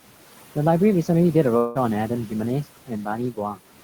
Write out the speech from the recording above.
the library recently did a roadshow on Adan Jimenez and Bani Buang